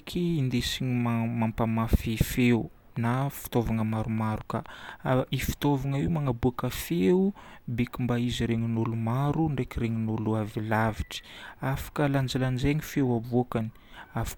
raiky indesigna mampamafy feo. Na fitaovagna maromaro ka. Io fitaovagna io magnaboaka feo biko mba izy regnin'olo maro, biko regnin'olo avy lavitry. Afaka lanjalanjaina feo avoakany. Afaka